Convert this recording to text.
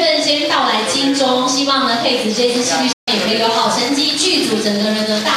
份先到来金钟，希望呢，佩子这次戏剧上面也可以有好成绩，剧组整个人的大